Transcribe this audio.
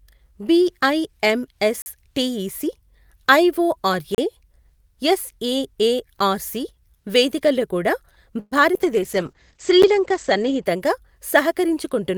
BIMS TEC, IORA, SAARC వేదికల్లో కూడా భారతదేశం, శ్రీ లంక సన్నిహితంగా సహకరించుకొంటున్నాయి.